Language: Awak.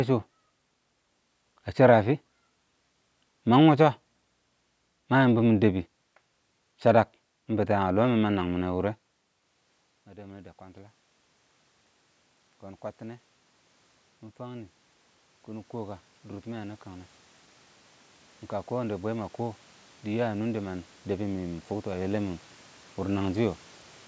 sʊ sə ə shərɪ ə fɪ? məng wʊsɔ, mə yɪmbɔ mɪ dəbɪ, sələk, mɪ bɪtɛ ə lɔɔ mɪn, mə nəng wʊrɛ, mə dɛm mɪnɪ dɛb kɔɔn dɪ ə, kɔɔn kwəttɪ nɛ, mɪ fəng nɪ, kɪnɪ kɔ kə dʊrtɪmɛ wʊnʊ kɪng nɛ, ɪnkə kɔ wənɛ bwɛ mə kɔ dɪyə ə nʊng dɛ mɪ dəbɪ mɪ fʊktɔə yɛlɛn wʊrɛn nəngshɪ yɔ.